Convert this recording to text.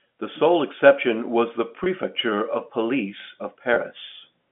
The sole exception was the Prefecture of Police of Paris.